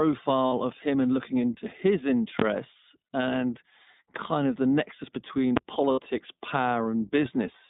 profile of him and looking into his interests and kind of the nexus between politics, power, and business